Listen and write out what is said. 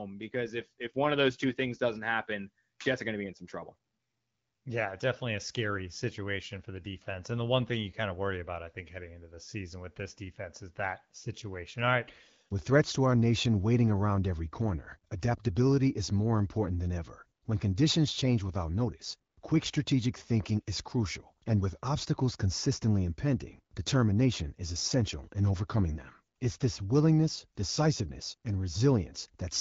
because if if one of those two things doesn't happen, Jets are going to be in some trouble. Yeah, definitely a scary situation for the defense. And the one thing you kind of worry about, I think, heading into the season with this defense is that situation. All right. With threats to our nation waiting around every corner, adaptability is more important than ever. When conditions change without notice, quick strategic thinking is crucial. And with obstacles consistently impending, determination is essential in overcoming them. It's this willingness, decisiveness, and resilience that